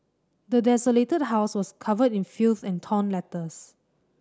the desolated house was covered in filth and torn letters